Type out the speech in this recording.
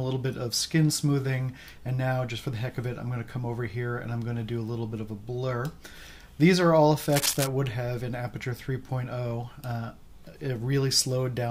little bit of skin smoothing, and now just for the heck of it, I'm gonna come over here and I'm gonna do a little bit of a blur. These are all effects that would have in Aperture 3.0. Uh, it really slowed down